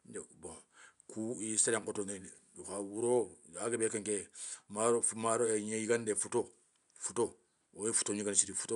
bon kou iya séren khotondini, kha wouro a guébé kenké, maro gna yigandé fouto, fouto wogni fouto gnigana siri,